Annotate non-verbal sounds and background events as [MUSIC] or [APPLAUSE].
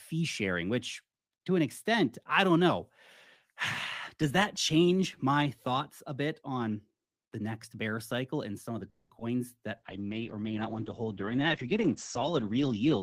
fee sharing, which to an extent, I don't know. [SIGHS] Does that change my thoughts a bit on the next bear cycle and some of the coins that I may or may not want to hold during that? If you're getting solid real yields,